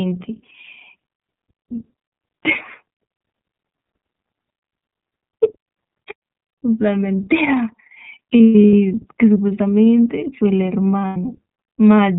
en plan mentira. eh, que supuestamente fue el hermano